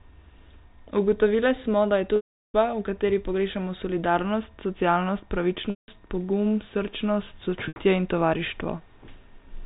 Ugotovile smo, da je to v kateri pogrešamo solidarnost, socialno pravičnost, pogum, srčnost, sočutje in tovarištvo.